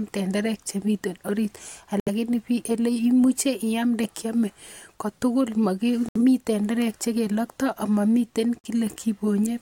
tenderek chemiten orit lakini eleimuch iamde kiome kotugul momii tenderek chekiloktoo amomiten kike kibonye